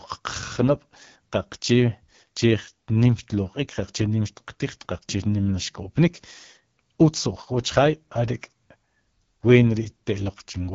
qnoob' qaqche nim che tloq'iik qaqche nim che xtijik qaqche nim ne xko'pnik utz uj k'o chjaay are'ween ri te'laq chun